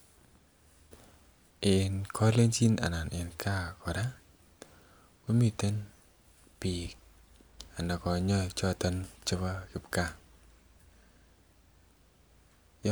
en kolenjin anan en gaa kora komitan bik ana konyoik choton chebo gaa.